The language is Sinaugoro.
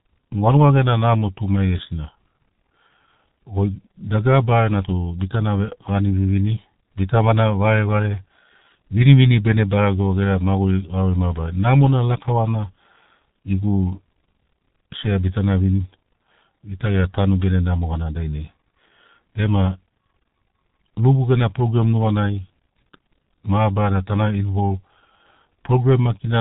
vanuga gena namo tu maigesina goi dagara barana tu bitana ve gani vivini bitana varere vinivini bene barego gera maguri garori mabarariai. Namona lakavana ikul sea bitana vini gita gera tanu bene namo gana dainai ema lubu gena program nuganai mabarana tana invol program makinai